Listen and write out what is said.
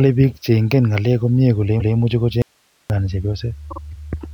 bik cheingen kalek komye kole imuchi kochenge anan chepyoset